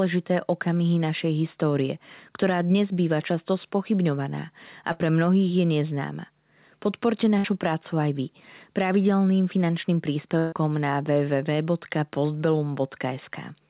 dôležité okamihy našej histórie, ktorá dnes býva často spochybňovaná a pre mnohých je neznáma. Podporte našu prácu aj vy pravidelným finančným príspevkom na www.postbelum.sk.